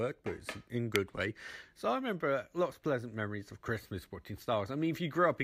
word, but it's in good way. So I remember lots of pleasant memories of Christmas watching Star Wars. I mean, if you grew up